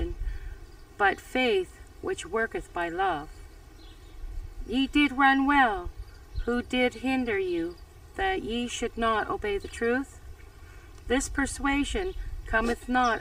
but faith which worketh by love. Ye did run well who did hinder you, that ye should not obey the truth? This persuasion cometh not